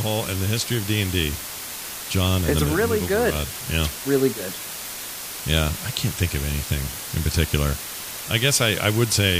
whole in the history of D and D, John. it's really good. Rod. Yeah, it's really good. Yeah, I can't think of anything in particular. I guess I, I would say